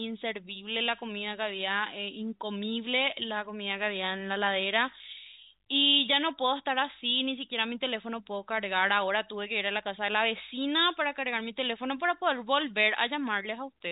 inservible la comida que había, eh, incomible la comida que había en la heladera. Y ya no puedo estar así, ni siquiera mi teléfono puedo cargar. Ahora tuve que ir a la casa de la vecina para cargar mi teléfono para poder volver a llamarles a